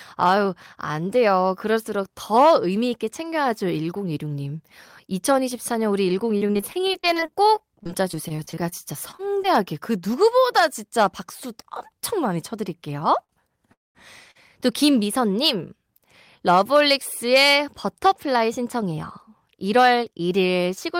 아유, 안 돼요. 그럴수록 더 의미있게 챙겨야죠, 1016님. 2024년 우리 1016님 생일 때는 꼭 문자 주세요. 제가 진짜 성대하게 그 누구보다 진짜 박수 엄청 많이 쳐드릴게요. 또 김미선님, 러블릭스의 버터플라이 신청해요. 1월 1일